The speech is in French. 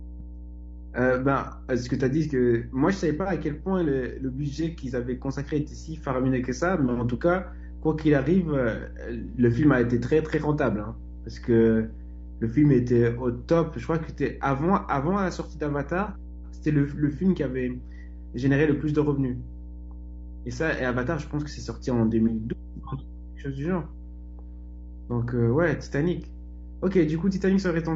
Euh, ben, euh, ce que tu as dit, c'est que moi, je savais pas à quel point le, le budget qu'ils avaient consacré était si faramineux que ça, mais en tout cas, quoi qu'il arrive, euh, le film a été très, très rentable, hein, parce que le film était au top. Je crois que c'était avant, avant la sortie d'Avatar, c'était le, le film qui avait généré le plus de revenus. Et ça, et Avatar, je pense que c'est sorti en 2012, quelque chose du genre. Donc, euh, ouais, Titanic. Ok, du coup, Titanic serait ton